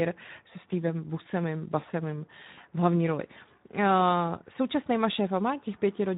se Stevem Busemim, Basemim v hlavní roli. Uh, současnýma šéfama těch pěti rodin